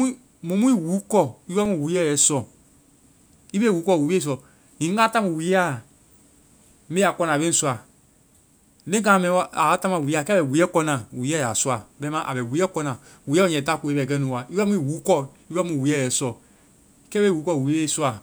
mu, mɔ mui wúu kɔ, i wa mu wúuɛ yɛ i sɔ. I be wuu kɔ, wuu be i sɔ. Hiŋi nga wa tamu wúuɛ ya, me a kɔna, a be ŋ sɔa. Leŋkaima mɛ wa, a wa taama wuuɛ ya, kɛ a bɛ wúuɛ kɔna, wúuɛ ya sɔa. Bɛma a bɛ wúuɛ kɔna. Wúuɛ nge ta koe bɛ kɛnu wa. I wa mu i wuu kɔ, i wa mu wúuɛ yɛ i sɔ. Kɛ, i be wúu kɔ, wúu be i sɔa.